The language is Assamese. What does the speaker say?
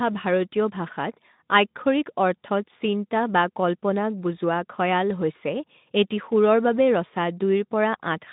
ভাৰতীয় ভাষাত আক্ষৰিক অৰ্থত চিন্তা বা কল্পনাক বুজোৱা খয়াল হৈছে এটি সুৰৰ বাবে ৰচা দুইৰ পৰা আঠ